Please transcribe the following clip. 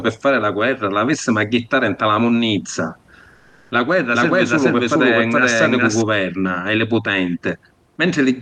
pi fari la guerra l’avissimu a jittari nta la munnizza! La guerra servi sulu pi fari ngrassari cu’ guverna e li putenti, mentri li